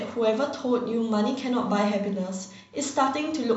whoever told you money cannot buy happiness is starting to look